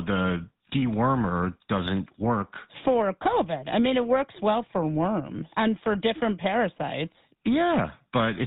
the dewormer doesn't work for COVID. I mean, it works well for worms and for different parasites. Yeah, but